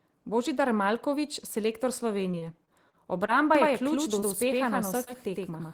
Božidar Maljković, selektor Slovenije: "Obramba je ključ do uspeha na vseh tekmah.